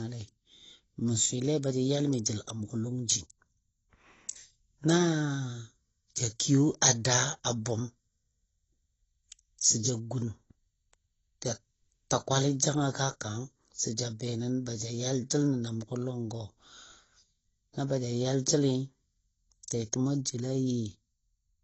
naalei, mə swɨle bajə yalmi jəl a mʊgɔ lɔng jin. Na ja kiyo, a daa a bʊm sa ja gun, ja ta kwalɨ janga a kang sə ja benən baja yal jəl nən a mʊgɔ longɔ. Na baja yal jəlɨ, tɛtɛmɔ jela yɨ,